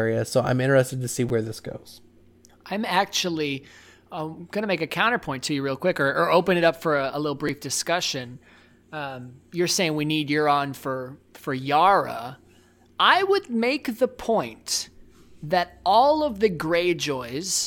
areas. So I'm interested to see where this goes. I'm actually um, going to make a counterpoint to you real quick, or, or open it up for a, a little brief discussion. Um, you're saying we need Euron for for Yara. I would make the point that all of the Greyjoys